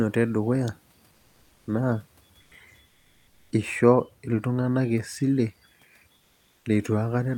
edukuya, naa isho iltunganak esile, leitu aikata